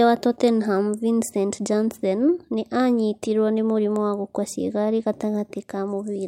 wa Tottenham, Vincent Janssen, nĩ aanyitirũo nĩ mũrimũ wa gũkua ciĩga arĩ gatagatĩ ka mũbira.